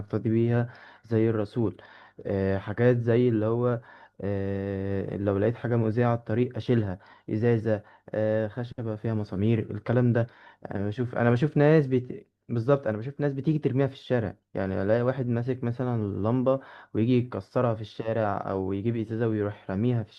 نقتدي بيها زي الرسول آه، حاجات زي اللي هو آه، لو لقيت حاجة مؤذية على الطريق أشيلها إزاي آه، خشبة فيها مسامير الكلام ده انا بشوف انا بشوف ناس بت... بالظبط انا بشوف ناس بتيجي ترميها في الشارع يعني الاقي واحد ماسك مثلا لمبة ويجي يكسرها في الشارع او يجيب ازازة ويروح راميها في